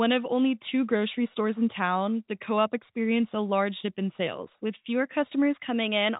One of only two grocery stores in town, the co op experienced a large dip in sales, with fewer customers coming in